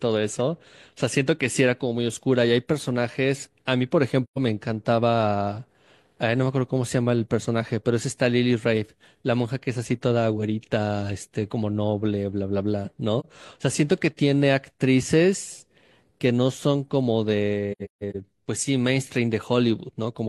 todo eso. O sea, siento que sí era como muy oscura y hay personajes, a mí por ejemplo me encantaba, ay, no me acuerdo cómo se llama el personaje, pero es esta Lily Rafe, la monja que es así toda güerita, este, como noble, bla, bla, bla, ¿no? O sea, siento que tiene actrices que no son como de, pues sí, mainstream de Hollywood, ¿no? Como